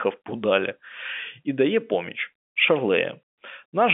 подалі, і дає поміч Шарлея. Наш